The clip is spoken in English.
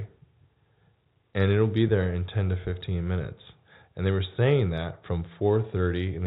and it'll be there in ten to fifteen minutes." And they were saying that from four thirty in